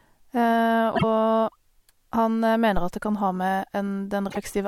Og han mener at det det kan ha med en den refleksive